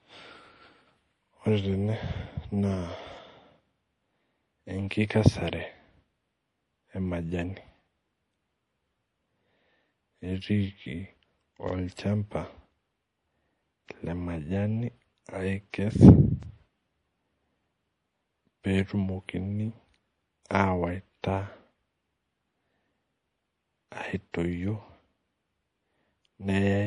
Ore tene na enkikesare emajani etiiki tolchamba lemajini aikes petumokini awaita aitoyio neyaule